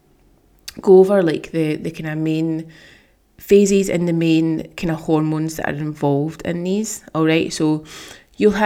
go over like the, the kind of main phases and the main kind of hormones that are involved in these, all right? So you'll